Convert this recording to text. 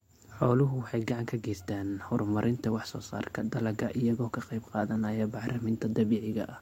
Xooluhu waxay gacan ka geystaan ??horumarinta wax soo saarka dalagga iyagoo ka qayb qaadanaya bacriminta dabiiciga ah.